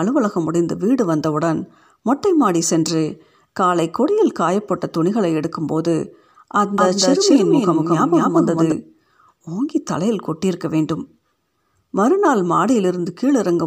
அலுவலகம் முடிந்து வீடு வந்தவுடன் மொட்டை மாடி சென்று காலை கொடியில் காயப்பட்ட துணிகளை எடுக்கும்போது அந்த சிறுமியின் முகம் ஞாபகம் வந்தது ஓங்கி தலையில் கொட்டியிருக்க வேண்டும் மறுநாள் மாடியிலிருந்து கீழிறங்கும்